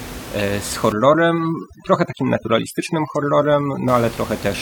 e, z horrorem, trochę takim naturalistycznym horrorem, no ale trochę też